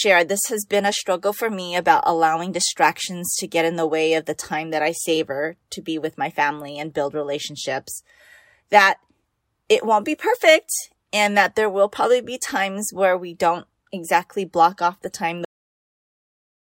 share this has been a struggle for me about allowing distractions to get in the way of the time that I savor to be with my family and build relationships. That it won't be perfect and that there will probably be times where we don't exactly block off the time the